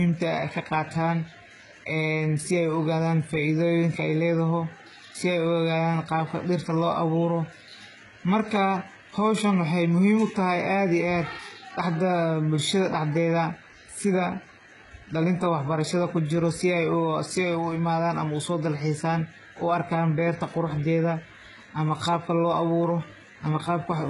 helo